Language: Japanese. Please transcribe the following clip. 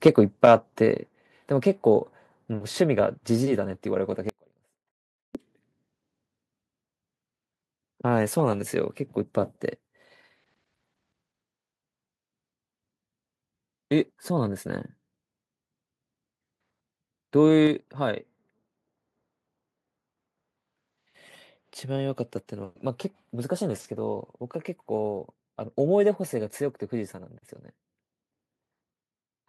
結構いっぱいあって、でも結構、もう趣味がじじいだねって言われることは結はい、そうなんですよ。結構いっぱいあって。え、そうなんですね。どういう、はい。一番良かったっていうのは、まあ、結構難しいんですけど、僕は結構、あの、思い出補正が強くて富士山なんですよね。